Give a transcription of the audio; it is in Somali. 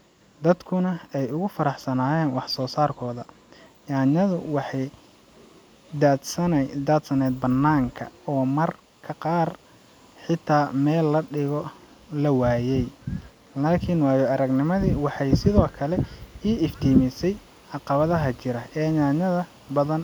dadkuna ay ugu faraxsanaayeen wax-soo-saarkooda. Yaanyadu waxay daadsanaayeen bannaanka, oo mararka qaar xitaa meel la dhigo la waayay. Laakiin waayo-aragnimadani waxay sidoo kale ii iftiimisay caqabadaha jira. ee yaanyo badan